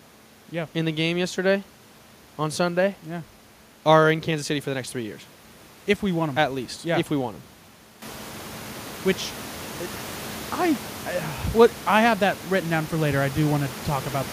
Yeah. In the game yesterday, on Sunday. Yeah. Are in Kansas City for the next three years. If we want them. At least. Yeah. If we want them. Which, uh, I, uh, what I have that written down for later. I do want to talk about